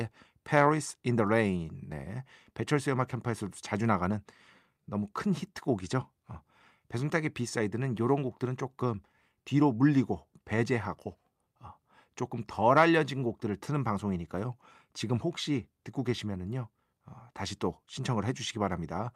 Paris in the Rain. 네, 배철수 음악 캠프에서도 자주 나가는 너무 큰 히트곡이죠. 어. 배송탁의 비사이드는 이런 곡들은 조금 뒤로 물리고 배제하고 어. 조금 덜 알려진 곡들을 트는 방송이니까요. 지금 혹시 듣고 계시면은요. 어, 다시 또 신청을 해주시기 바랍니다.